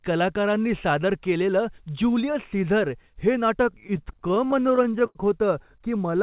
कलाकारांनी सादर केलेलं ज्युलियस सीझर हे नाटक इतकं मनोरंजक होतं की मला